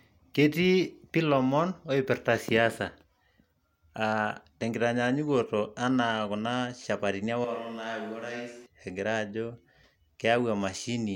ketii ilomon oipirta siasa tenkitanyaanyukoto enaa kuna shapatini apailong naayawua orais egira keyau emashini